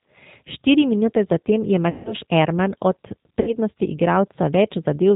Štiri minute zatem je Matevž Erman ob prednosti igralca več zadel